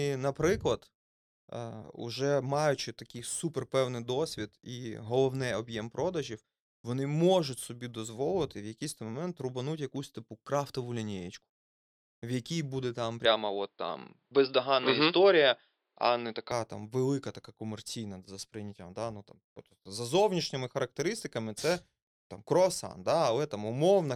наприклад, е, уже маючи такий суперпевний досвід і головне об'єм продажів, вони можуть собі дозволити в якийсь момент рубанути якусь типу крафтову лінієчку, в якій буде там прямо от там бездоганна угу. історія а не така там велика, така комерційна за сприйняттям. Да? Ну, там, За зовнішніми характеристиками, це там круасан, да? але там, умовно